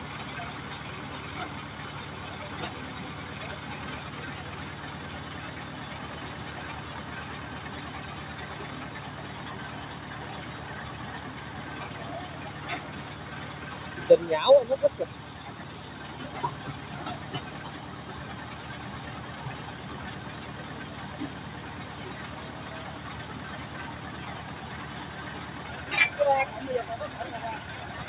gần nháo nó rất cực